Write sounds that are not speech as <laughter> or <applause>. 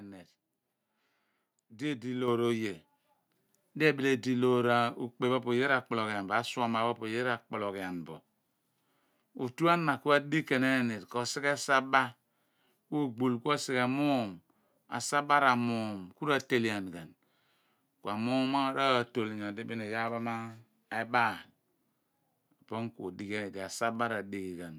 ehnii di edi loor oye di ebile edi <unintelligible> siphe ulepe pho opo oye pho rakpologhian bo asuoma pho oye rakpologhian bo otu ana ku adigh ken ehni, ko sighe saba ku ogbuy ku osighe muum asaba ra muum ku rotele ghan ku atuan mo ato nyodi bin iyaar pho mebaal opo ku adighi di asaba radighi ghan